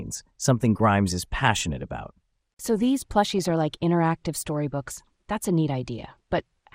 something Grimes is passionate about. So these plushies are like interactive storybooks. That's a neat idea. But